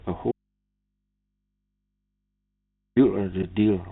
A host build on the deal